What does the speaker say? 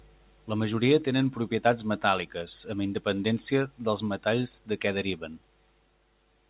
La majoria tenen propietats metàl·liques amb independència dels metalls de què deriven.